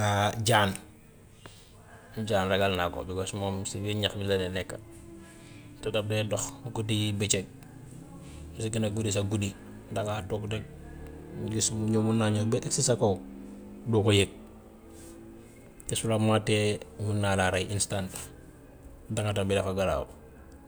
jaan, jaan ragal naa ko, because moom si biir ñax bi la dee nekka te daf dee dox guddi, bëccëg, lu si gën a bari sax guddi, dangaa toog rek gis mu ñë- mun naa ñëw ba egg si sa kaw doo ko yëg, te su la màttee mun naa laa rey instant, dangata bi dafa garaaw.